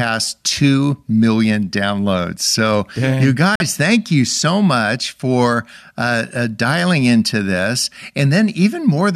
passed 2 million downloads. So, Dang. you guys, thank you so much for uh, uh, dialing into this. And then, even more